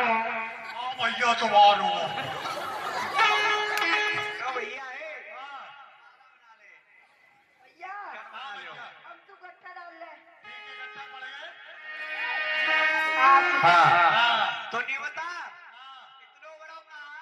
भैया तुम्हार हूँ भैया है तो नहीं बता इतनो बड़ो कहा